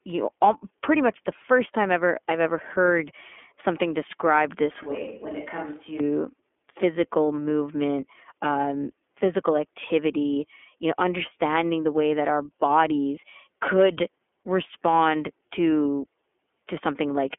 you know, pretty much the first time ever I've ever heard something described this way when it comes to physical movement, um, physical activity, you know, understanding the way that our bodies could respond to to something like